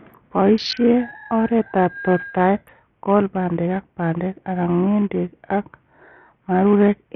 boisien oretab tortaet. kool bandek ak bandek anan ngendek ak marurek